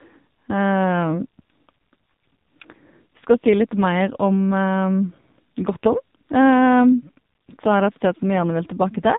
Skal si litt mer om Gotland, så er det et sted som jeg gjerne vil tilbake til.